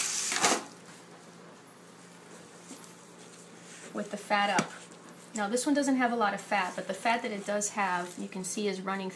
with the fat up. Now this one doesn't have a lot of fat, but the fat that it does have, you can see is running